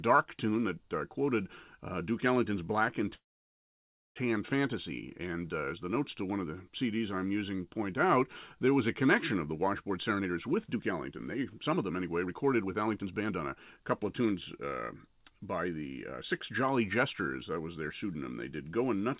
dark tune that uh, quoted uh, Duke Ellington's Black and Tan Fantasy. And uh, as the notes to one of the CDs I'm using point out, there was a connection of the Washboard Serenaders with Duke Ellington. They, some of them anyway, recorded with Ellington's band on a couple of tunes. Uh, by the uh, Six Jolly Jesters. That was their pseudonym. They did Goin' Nuts